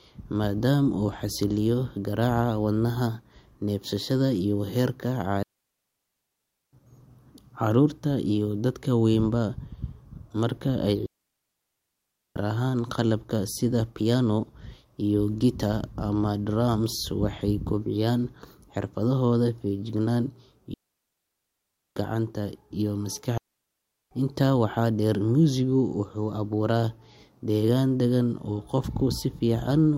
maadaama uu xasiliyo garaaca wadnaha, neefsashada iyo heerka cadaadiska Caruurta iyo dadka waaweynba marka ay ahaan qalabka s.ida piano, guitar, ama drums, waxay kobciyaan xirfadahooda feejignaanta iyo gacanta iyo maskaxda. Intaa waxaa dheer, muusiggu wuxuu abuuraa degaan dagan oo qofku si fiican